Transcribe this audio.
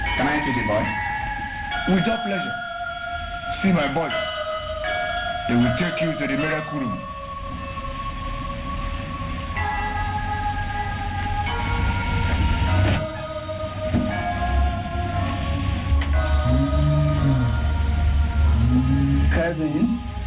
Can I see the boy? With your pleasure. See my boys. They will take you to the miracle room. mercado